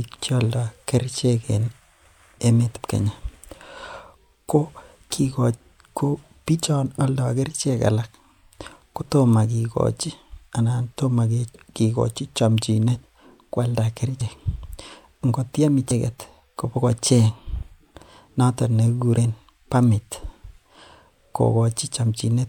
cheoldo kerichek en emetab Kenya ko bichon oldote kerichek alak kotomo kikochi alaan kotomo kikochi chomchinet kwalda kerichek, ing'otiem icheket kobokocheng noton nekikuren permit kokochi chomchinet